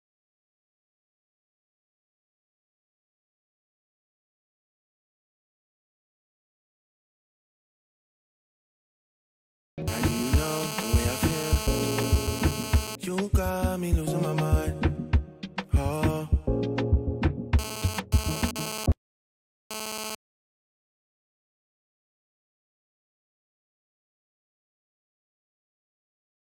How do you know the way I feel? You got me losing my mind